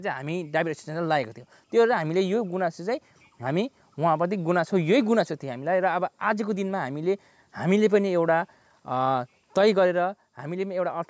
चाहिँ हामी ड्राइभर एसोसिएसनलाई लागेको थियौँ त्यो भएर हामीले यो गुनासो चाहिँ हामी उहाँप्रति गुनासो यही गुनासो थियो हामीलाई र अब आजको दिनमा हामीले हामीले पनि एउटा तय गरेर हामीले पनि एउटा